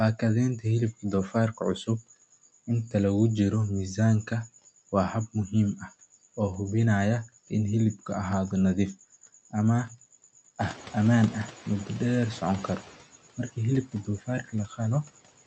Bakadeenta hilibka doofarka cusub, in hilibka ahaado nadiif, marka laqalo,